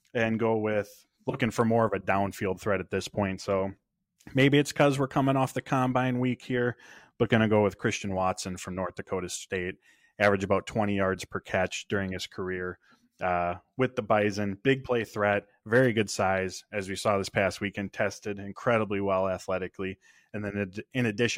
and go with looking for more of a downfield threat at this point. So Maybe it's because we're coming off the combine week here, but going to go with Christian Watson from North Dakota State. Average about 20 yards per catch during his career uh, with the Bison. Big play threat, very good size, as we saw this past weekend, tested incredibly well athletically. And then in addition